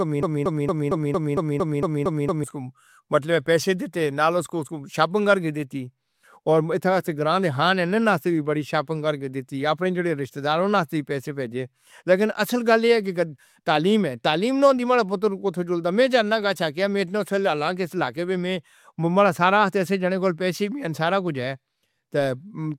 اسنوں مطلب پیسے دیندے۔ نال۔ اسنوں۔ اسنوں شاپن گرگ دیندی تے گرانڈ ہانی ناں توں وی وڈی شاپن گرمی دیندی اپنے رشتے داراں ناں توں پیسے بھیجن۔ لیکن اصل گل اے کہ تعلیم اے، تعلیم نہ ہندی میرا پتر کوں تو میں چینہ دا چھا کے میں ایں کھیلا کے وی میں۔ میرا سارا تیسے جنے گول پیسے سارا کجھ اے تا